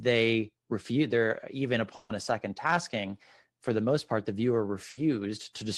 they refute They're even upon a second tasking, for the most part, the viewer refused to